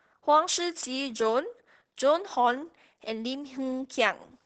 Huang Shiqi Joan Joan Hon and Lim Hng Kiang